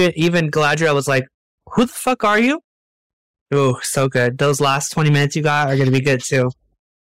even Galadriel was like, "Who the fuck are you?" Oh, so good. Those last twenty minutes you got are gonna be good too.